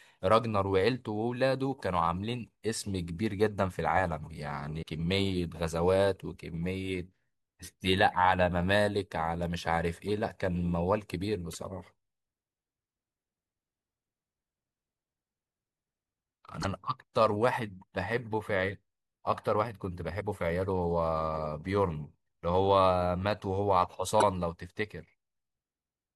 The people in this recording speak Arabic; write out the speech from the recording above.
راجنر وعيلته واولاده كانوا عاملين اسم كبير جدا في العالم يعني كمية غزوات وكمية استيلاء على ممالك على مش عارف ايه لا كان موال كبير بصراحة انا كان اكتر واحد بحبه في عيال اكتر واحد كنت بحبه في عياله هو بيورن اللي هو مات وهو على الحصان لو تفتكر